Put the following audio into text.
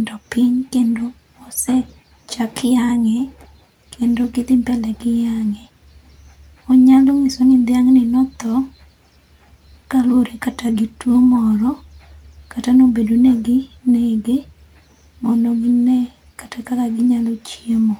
piny kendo osechak yange kendo gidhi mbele gi yange manyalo nyiso ni dhiang ni nothoo kaluwore kata gi tuo moro kata nobedo ni ne ginege mondo gine kata kaka ginyalo chiemo